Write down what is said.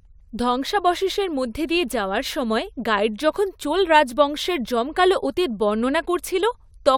ধ্বংসাবশেষের মধ্যে দিয়ে যাওয়ার সময় গাইড যখন চোল রাজবংশের জমকালো অতীত বর্ণনা করছিল